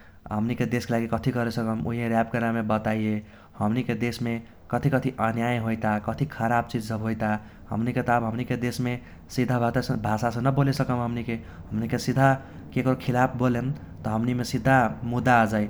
हमनिके देशके लागि कथी करे सकम उहे र्याप गाना के बताइये। हमनिके देशमे कथी कथी अनन्याय होईता, कथी खराब चीज सब होईता, हमनिके त अब हमनिके देशमे सीधा भासासे त नबोले सकम हमनिके। हमनिके सीधा केक्रो खिलाफ बोलेम त हमनिमे सीधा मुद्दा आजै,